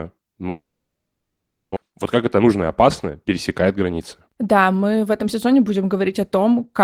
но Вот как это нужно и опасно пересекает границы. Да, мы в этом сезоне будем говорить о том,